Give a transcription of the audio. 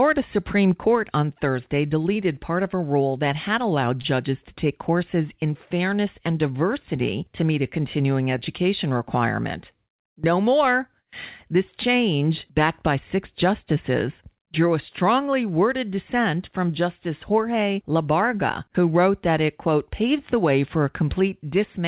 Supreme Court on Thursday deleted part of a rule that had allowed judges to take courses in fairness and diversity to meet a continuing education requirement. No more. This change, backed by six justices, drew a strongly worded dissent from Justice Jorge Labarga, who wrote that it, quote, paves the way for a complete